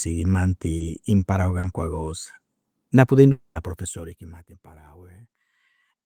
chi m'ant imparau calincuna cosa. Nd'apu tentu professoris chi m'ant imparau